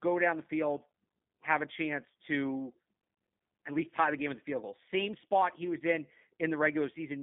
go down the field, have a chance to at least tie the game with a field goal. Same spot he was in in the regular season